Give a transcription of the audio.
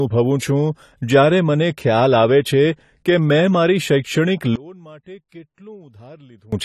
અનુભવું છું જ્યારે મને ખ્યાલ આવે છે કે મેં મારી શૈક્ષણિક લોન માટે કેટલું ઉધાર લીધું